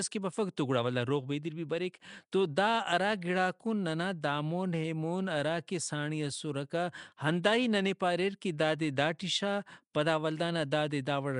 کہ بفک تو گڑا ولدا روغ بے دیر بھی بریک۔ تودا ہرا گڑاکو ننا دامون ایمون ہراکہ ساڑی اسرکہ ہنداہی ننے پاریرکہ دادے داٹی شاغ پدا ولدانا دادے دا وڑٹ